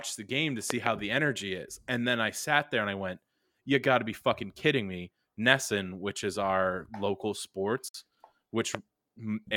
the game to see how the energy is. And then I sat there and I went, you got to be fucking kidding me. Nesson, which is our local sports, which